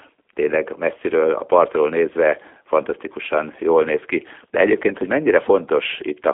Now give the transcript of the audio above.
tényleg messziről, a partról nézve fantasztikusan jól néz ki. De egyébként, hogy mennyire fontos itt a